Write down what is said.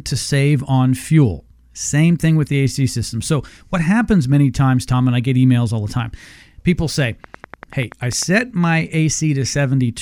to save on fuel. Same thing with the AC system. So, what happens many times, Tom, and I get emails all the time, people say, Hey, I set my AC to 72.